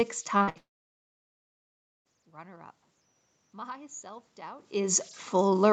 six times, runner up. My self doubt is flourishing.